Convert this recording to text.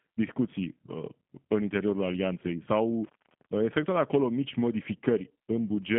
discuții uh, în interiorul alianței sau uh, efectuat acolo mici modificări în buget